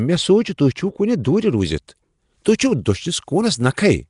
مےٚ سوٗچ تُہۍ چھِو کُنہِ دوٗر روٗزِتھ توہہِ چھِوٕ دٔچھنِس کوٗنَس نكھے۔